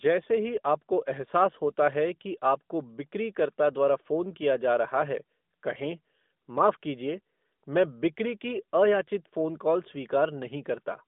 जैसे ही आपको एहसास होता है कि आपको बिक्रीकर्ता द्वारा फ़ोन किया जा रहा है, कहें, माफ़ कीजिये, मैं 'बिक्री की अयाचित फ़ोन कॉल स्वीकार नहीं करता।